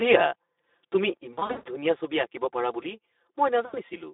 বঢ়িয়া! তুমি ইমান ধুনীয়া ছবি আঁকিব পাৰা বুলি মই নাজানিছিলোঁ!